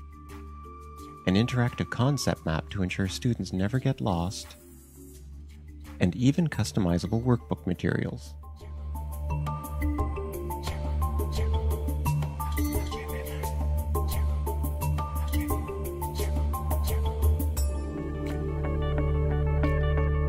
an interactive concept map to ensure students never get lost, and even customizable workbook materials.